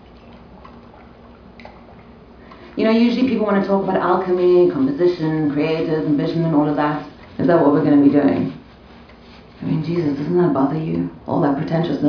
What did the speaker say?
You know, usually people want to talk about alchemy, composition, creators, and vision, and all of that. Is that what we're going to be doing? I mean, Jesus, doesn't that bother you? All that pretentiousness?